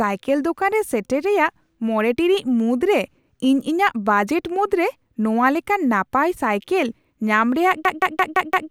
cycle ᱫᱳᱠᱟᱱ ᱨᱮ ᱥᱮᱴᱮᱨ ᱨᱮᱭᱟᱜ ᱕ ᱴᱤᱲᱤᱡ ᱢᱩᱫᱽᱨᱮ ᱤᱧ ᱤᱧᱟᱹᱜ ᱵᱟᱡᱮᱴ ᱢᱩᱫᱽᱨᱮ ᱱᱚᱶᱟ ᱞᱮᱠᱟᱱ ᱱᱟᱯᱟᱭ ᱥᱟᱭᱠᱮᱞ ᱧᱟᱢ ᱨᱮᱭᱟᱜ